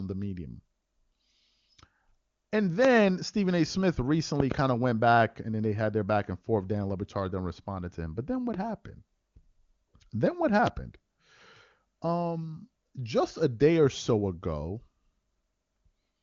the medium. And then Stephen A. Smith recently kind of went back and then they had their back and forth. Dan Le Batard then responded to him. But then what happened? Then what happened? Um, just a day or so ago,